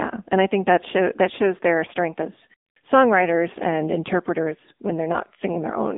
and i think that show that shows their strength as songwriters and interpreters when they're not singing their own